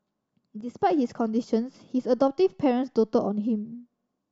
despite his conditions his adoptive parents doted on him